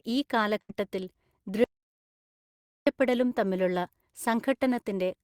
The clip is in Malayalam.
ഈ കാലഘട്ടത്തിൽ ഒറ്റപ്പെടലും തമ്മിലുള്ള സംഘട്ടനത്തിന്റെ